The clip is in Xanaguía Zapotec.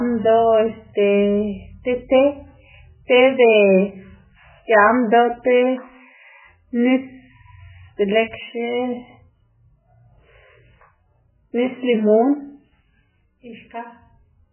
minndoꞌ este ti te, te de, gia minndoꞌ ti nis belëkxe nis limun y xka.